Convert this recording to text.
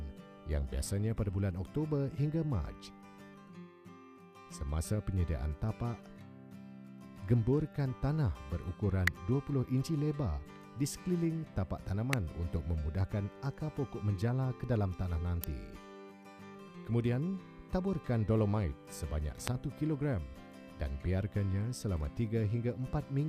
yang biasanya pada bulan Oktober hingga Mac. Semasa penyediaan tapak, gemburkan tanah berukuran 20 inci lebar di sekeliling tapak tanaman untuk memudahkan akar pokok menjala ke dalam tanah nanti. Kemudian, taburkan dolomite sebanyak 1 kg dan biarkannya selama 3 hingga 4 minggu